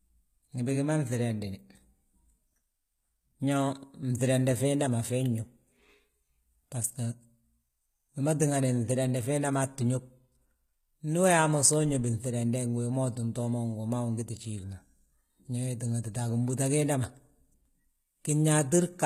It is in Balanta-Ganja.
Ngi bigi ma nŧidandini, ño nŧidande fiinda ma fii ññób. Basgo wi ma tingani nŧidande fiinda ma fii tti ñób, ndu yaa mo so uñóbi nŧidande, ngi wi ma utin too mo ngi wee ma wi ungiti jiig mo. Ñe wee tínga tita a gimbúuta giinda ma, ginyaatir